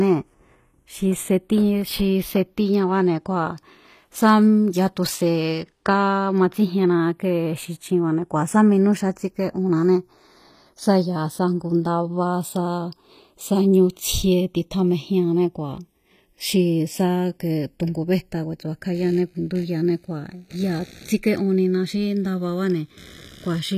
Xi setí, xi setíñabáne̱ kua̱ sá ya̱a tu̱se̱ kámatsíjienna kée xí chinba̱ne̱ kua̱ sa minú xi kátsíke'onnanée̱ sa ya̱a sá ngu ndabá sá sá ñú tsjíé titjámejíanné kua̱ xi sa ke tu̱ ngubéjta ku̱e̱tsu̱ba̱ kjayáane ku̱i̱ndúyaané kua̱ ya̱ tsike'onnina xí ndababáne̱ kua̱ xi